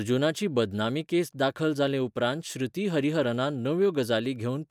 अर्जुनाची बदनामी केस दाखल जाले उपरांत श्रुती हरिहरनान नव्यो गजाली घेवन